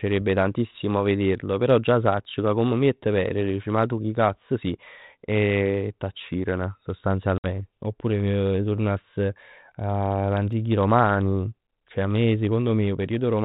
piacess tantissimo vederlo. Però già sacc ca come miett per, diceno ma tu chi cazz si e t'acciren. Sostanzialment. Oppure ij turnass a l'antichi romani. Ceh a me, secondo me 'o periodo